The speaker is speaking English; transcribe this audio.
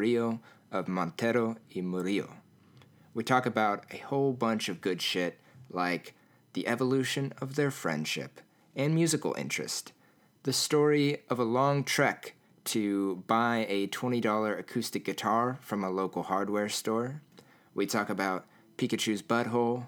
Murillo of Montero y Murillo. We talk about a whole bunch of good shit like the evolution of their friendship and musical interest, the story of a long trek to buy a $20 acoustic guitar from a local hardware store. We talk about Pikachu's butthole